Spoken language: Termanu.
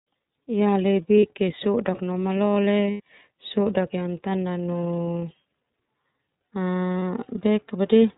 Ya lebih ke sodak no malole sodak tananu